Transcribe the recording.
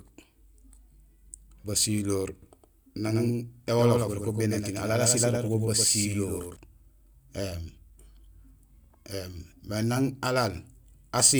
bsiloor; nang éwoloof gurok bo béna kiin; alaal asiil arok bo basiloor. Mais nang alaal; asiil